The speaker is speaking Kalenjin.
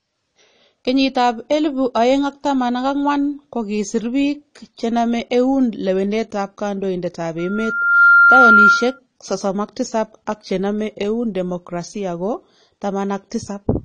Kenyiit ab 2014 kokisiir biik chename eun lewenet ab kandoited ab emet towunishek 37 ak chename eun demokrasia ko 17